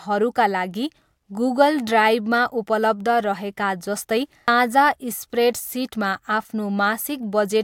लागि, गुगल ड्राइभमा उपलब्ध रहेका जस्तै साझा स्प्रेडसिटमा आफ्नो मासिक बजेट